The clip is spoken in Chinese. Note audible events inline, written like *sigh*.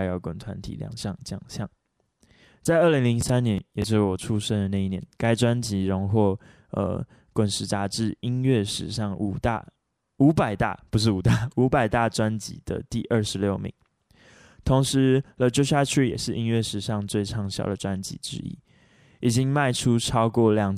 摇滚团体两项奖项。在2003年，也就是我出生的那一年，该专辑荣获《呃滚石》杂志音乐史上五大五百大不是五大 *laughs* 五百大专辑的第二十六名。同时，《The Joshua Tree》也是音乐史上最畅销的专辑之一。已经卖出超过两